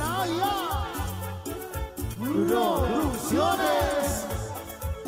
para allá,